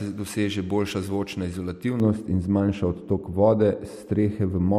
se doseže boljša zvočna izolativnost in zmanjša odtok vode s strehe v